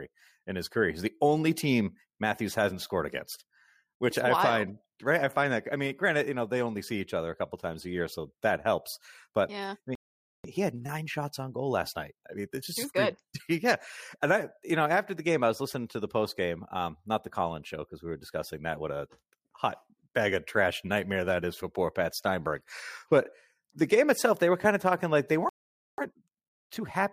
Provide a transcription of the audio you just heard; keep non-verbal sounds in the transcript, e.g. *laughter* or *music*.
in his career. He's the only team Matthews hasn't scored against which I find right. I find that I mean, granted, you know, they only see each other a couple times a year, so that helps. But yeah, I mean, he had nine shots on goal last night. I mean, it's just He's good. *laughs* yeah, and I, you know, after the game, I was listening to the post game, um, not the Collins show because we were discussing that. What a hot bag of trash nightmare that is for poor Pat Steinberg. But the game itself, they were kind of talking like they weren't too happy